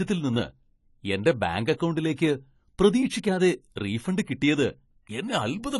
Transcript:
ഐറ്റത്തിൽ നിന്ന് എന്റെ ബാങ്ക് അക്കൗണ്ടിലേക്ക് പ്രതീക്ഷിക്കാതെ റീഫണ്ട് കിട്ടിയത് എന്നെ അത്ഭുതപ്പെടുത്തി.